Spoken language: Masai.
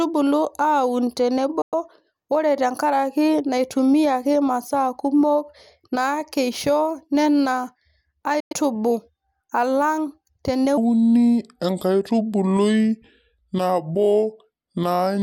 nkaitubulu aaun tenebo ore nkaraki naitumiyaki masaa kumok naakeisho Nena aitubu alang teneuni enkaitubului nabo